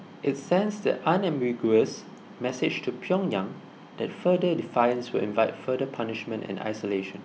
it sends the unambiguous message to Pyongyang that further defiance will invite further punishment and isolation